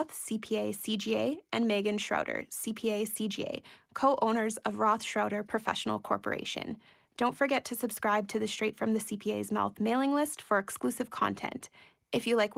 CPA CGA, and Megan Schroeder, CPA CGA, co owners of Roth Schroeder Professional Corporation. Don't forget to subscribe to the Straight from the CPA's Mouth mailing list for exclusive content. If you like